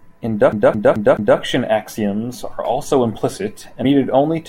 Induction axioms are also implicit, and needed only to